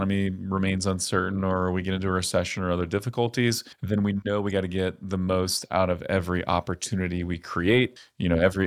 economy remains uncertain or we get into a recession or other difficulties, then we know we got to get the most out of every opportunity we create. You know, every